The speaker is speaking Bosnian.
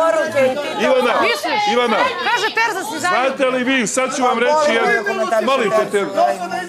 poruke. Ivana, Ivana. Kaže Terza si zajedno. Znate li vi, sad ću vam reći jer molim te te.